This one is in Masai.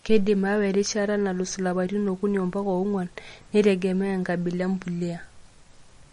Keidim aawa erishata nalus lapaitin okuni ompaka oong'uan, neitegemea enkabila empulia.